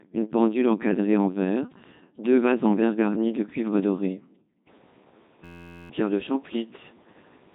une pendule encadrée en verre, deux vases en verre garnis de cuivre doré. pierre de champlite,